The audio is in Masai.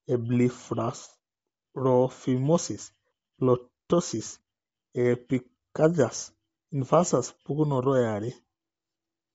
eBlepharophimosis, ptosis, oepicanthus inversus pukunoto eare?